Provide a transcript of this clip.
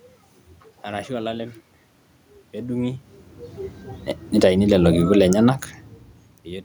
arashu olalem peedung'i nitaini lelo kiku lenyenak peyie